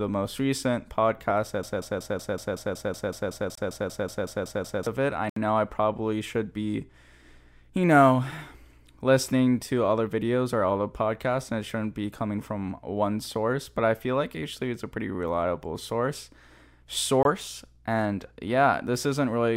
the most recent podcast that of it. I know I probably should be, you know, listening to other videos or other podcasts, and it shouldn't be coming from one source. But I feel like actually it's a pretty reliable source. Source. And yeah, this isn't really